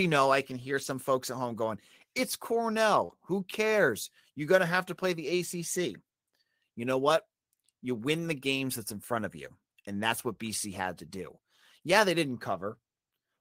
know I can hear some folks at home going, it's Cornell. Who cares? You're going to have to play the ACC. You know what? You win the games that's in front of you. And that's what BC had to do. Yeah, they didn't cover,